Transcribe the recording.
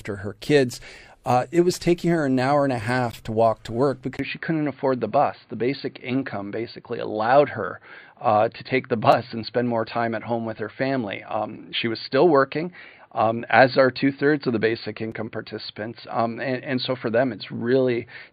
her kids. Uh, it was taking her an hour and a half to walk to work because she couldn't afford the bus. The basic income basically allowed her uh, to take the bus and spend more time at home with her family. Um, she was still working um, as are two thirds of the basic income participants. Um, and, and, so for them, it's really